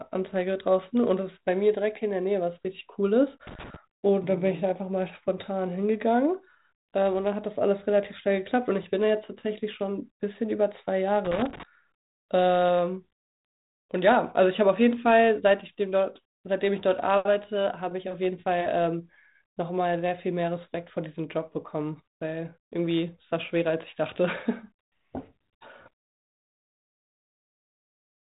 Anzeige draußen und das ist bei mir direkt hier in der Nähe, was richtig cool ist. Und dann bin ich einfach mal spontan hingegangen ähm, und dann hat das alles relativ schnell geklappt und ich bin da jetzt tatsächlich schon ein bisschen über zwei Jahre. Ähm, Und ja, also ich habe auf jeden Fall, seit ich dem dort, seitdem ich dort arbeite, habe ich auf jeden Fall ähm, nochmal sehr viel mehr Respekt vor diesem Job bekommen, weil irgendwie ist das schwerer, als ich dachte.